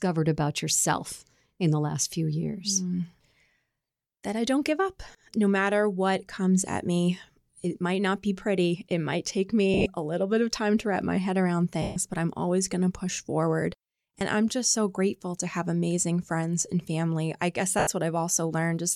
about yourself in the last few years? Mm that I don't give up no matter what comes at me. It might not be pretty. It might take me a little bit of time to wrap my head around things, but I'm always going to push forward. And I'm just so grateful to have amazing friends and family. I guess that's what I've also learned is